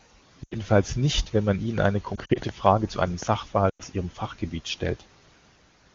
Jedenfalls nicht, wenn man ihnen eine konkrete Frage zu einem Sachverhalt aus ihrem Fachgebiet stellt.